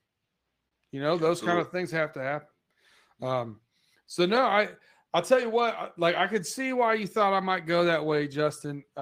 You know, those Absolutely. kind of things have to happen. Um, so no, I I'll tell you what, like I could see why you thought I might go that way, Justin.